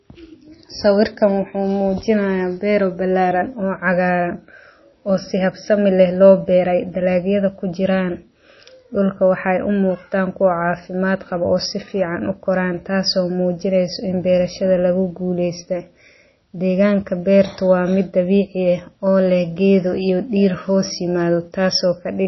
Sawirkan wuxu mujinaya beer oo bilaraan oo cagaran oo si habsan loo beere dalag yadha kujiraan dulka wuxu umuqda ku cafimaad qawo oo saficaan u koraan taaso mujinaysa in beershada laku guleysatay. Deganka beerta waa mid dabici aah oo leeh geedho iyo deer hoos imadho taas oo